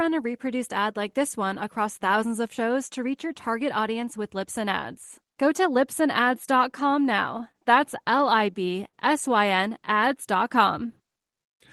run a reproduced ad like this one across thousands of shows to reach your target audience with Lips and Ads. Go to libsynads.com now. That's L I B S Y N ads.com.